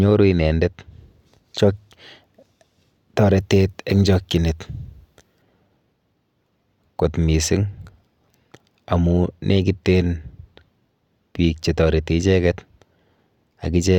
konyoru inendet toretet eng chokchinet kot mising amun lekiten biik chetoreti icheket ak